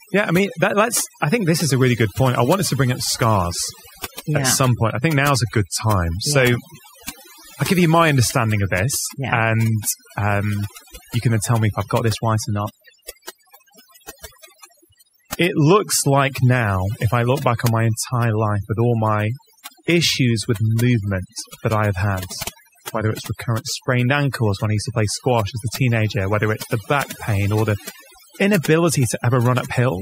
Yeah, I mean, that, that's. I think this is a really good point. I wanted to bring up scars yeah. at some point. I think now's a good time. So yeah. I'll give you my understanding of this, yeah. and um, you can then tell me if I've got this right or not. It looks like now, if I look back on my entire life with all my issues with movement that I have had, whether it's recurrent sprained ankles when I used to play squash as a teenager, whether it's the back pain or the inability to ever run up hills.